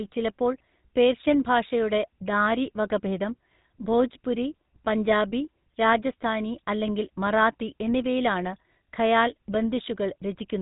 ചിലപ്പോള്‍ പേർഷ്യൻ ഭാഷയുടെ ദാരി വകഭേദം, ഭോജ്പുരി, പഞ്ചാബി, രാജസ്ഥാനി അല്ലെങ്കിൽ മറാത്തി എന്നിവയിലാണ് ഖയാൽ ബന്ദിഷുകള്‍ രചിക്കുന്നത്.